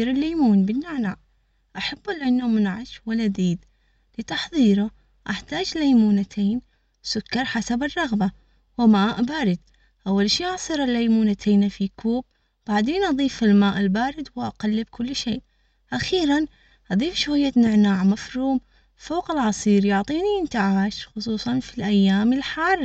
الليمون بالنعنع، أحبه لأنه منعش و لذيذ لتحضيره، أحتاج ليمونتين، سكر حسب الرغبة، و ماء بارد، أول شي عصير الليمونتين في كوب، بعدين أضيف الماء البارد وأقلب كل شيء أخيراً اضيف شوية نعناع مفروم فوف العصير يعطيني انتعاش وخصوصا في الايام الحارة